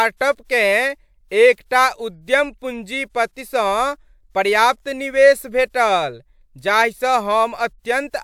स्टार्टअपकेँ एक टा उद्यम पूँजीपतिसँ पर्याप्त निवेश भेटल जाहिसँ हम अत्यन्त